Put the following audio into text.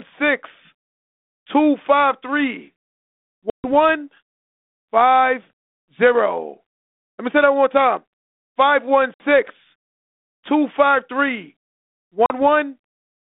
516 253 1150. Let me say that one more time 516 253 1150.